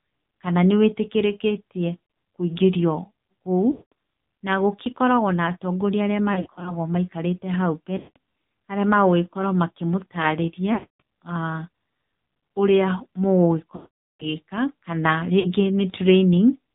kana nĩwĩtĩkĩrĩtio kũingĩrio kũu na gũgĩkoragwo na atongoria magĩkoragwo maikarĩte hau mbere. Arĩa magũgĩkorwo makĩmũtarĩria aah ũrĩa mũgũgĩkorwo mũgĩka kana rĩngĩ nĩ training